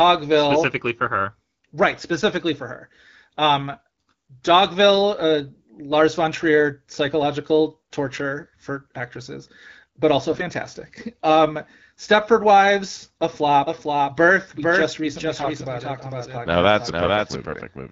Dogville. Specifically for her. Right, specifically for her. Um, Dogville, uh, Lars von Trier psychological torture for actresses, but also fantastic. Um, Stepford Wives, a flop. Birth, we just recently talked about it on this podcast. Now that's a perfect movie.